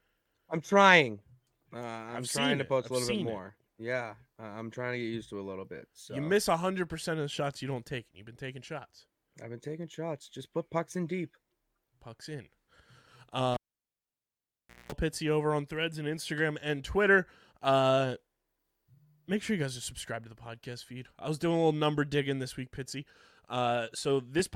I'm trying. Uh, I'm I've trying to post a little bit more. It. Yeah, I'm trying to get used to a little bit. So. You miss 100% of the shots you don't take, and you've been taking shots. I've been taking shots. Just put pucks in deep. Pucks in. Um, Pitsy over on threads and Instagram and Twitter. Uh, make sure you guys are subscribed to the podcast feed. I was doing a little number digging this week, Pitsy. Uh, so, this